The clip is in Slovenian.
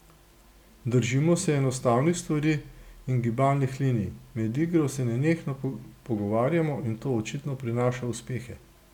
Držimo se enostavnih stvari in gibalnih linij, med igro se nenehno pogovarjamo in to očitno prinaša uspehe.